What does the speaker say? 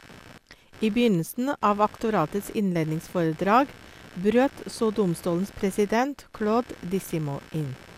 I begynnelsen av aktoratets innledningsforedrag brøt så domstolens president Claude Disimo inn.